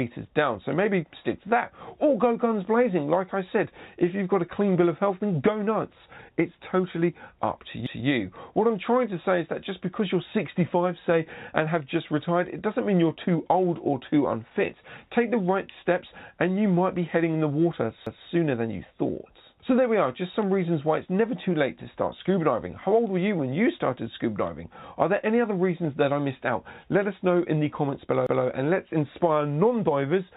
meters down. So maybe stick to that. Or go guns blazing. Like I said, if you've got a clean bill of health, then go nuts. It's totally up to you. What I'm trying to say is that just because you're 65, say, and have just retired, it doesn't mean you're too old or too unfit. Take the right steps and you might be heading in the water sooner than you thought. So there we are, just some reasons why it's never too late to start scuba diving. How old were you when you started scuba diving? Are there any other reasons that I missed out? Let us know in the comments below and let's inspire non-divers, in